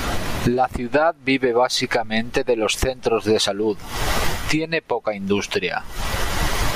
La ciudad vive básicamente de los centros de salud, tiene poca industria.